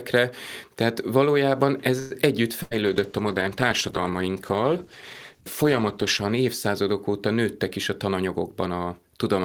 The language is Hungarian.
Tehát valójában ez együtt fejlődött a modern társadalmainkkal, folyamatosan évszázadok óta nőttek is a tananyagokban a